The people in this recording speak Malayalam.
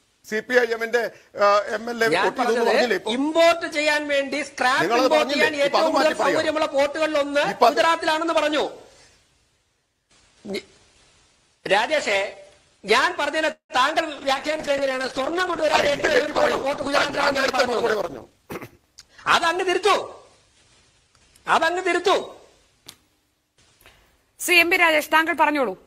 സി പി ഐ എമ്മിന്റെ എം എൽ എ ഇമ്പോർട്ട് ചെയ്യാൻ വേണ്ടി സ്ക്രാപ്പ് ചെയ്യാൻ ഒന്ന് ഗുജറാത്തിലാണെന്ന് പറഞ്ഞു രാജേഷേ ഞാൻ പറഞ്ഞതിനെ താങ്കൾ വ്യാഖ്യാനിച്ചത് എങ്ങനെയാണ് സ്വർണം കൊണ്ടുവരാൻ ഏറ്റവും പോർട്ട് ഗുജറാത്തിലാണെന്ന് പറഞ്ഞു അതങ്ങ് തിരുത്തു അതങ്ങ് തിരുത്തു സി എം പി രാജേഷ് താങ്കൾ പറഞ്ഞോളൂ